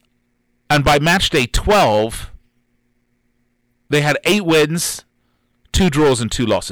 and by match day twelve, they had eight wins, two draws, and two losses,